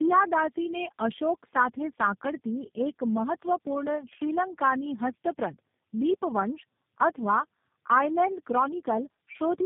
પ્રિયાદાસીને અશોક સાથે સાંકળતી એક મહત્ત્વપૂર્ણ શ્રીલંકાની હસ્તપ્રત દીપવંશ, અથવા 'આઈલેન્ડ ક્રોનિકલ' શોધી